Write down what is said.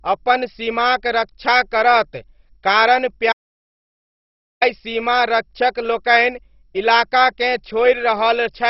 अपन सीमाक रक्षा करत, कारण इकाइ सीमा रक्षक लोकनि इलाकाकेँ छोड़ि रहल